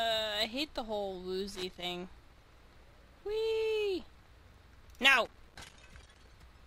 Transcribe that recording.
Uh, I hate the whole woozy thing. Whee! No!